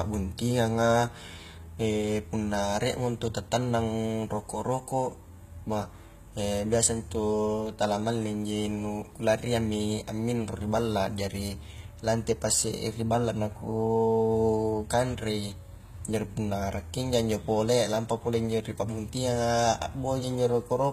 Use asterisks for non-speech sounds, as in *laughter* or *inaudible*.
buntinganga, *hesitation* punna rie mo intu ta tannang roko'-roko' bah *hesitation* biasa intu tala mallingji nu kulariangmi aminro ri balla jari lante pasi ri balla na ku kanrei jari punna arakki ija injo pole lampa pole injo ri pa buntinganga a boja injo roko'-roko'.